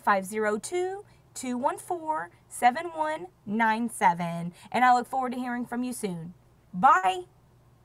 502 214 7197. And I look forward to hearing from you soon. Bye!